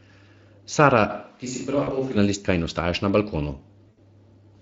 Sara ti si prva polfinalistka in ostajaš na balkonu.